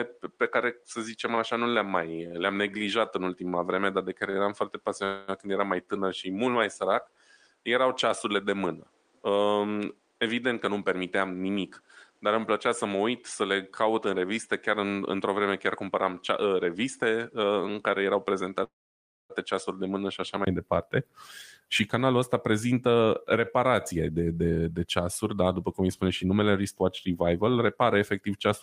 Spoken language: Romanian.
pe, pe care, să zicem așa, nu le-am mai le-am neglijat în ultima vreme, dar de care eram foarte pasionat când eram mai tânăr și mult mai sărac, erau ceasurile de mână. Uh, evident că nu-mi permiteam nimic dar îmi plăcea să mă uit, să le caut în reviste, chiar în, într-o vreme chiar cumpăram cea, ă, reviste ă, în care erau prezentate ceasuri de mână și așa mai departe. Și canalul ăsta prezintă reparație de, de, de ceasuri, da, după cum îi spune și numele, Wristwatch Revival, repare efectiv ceasuri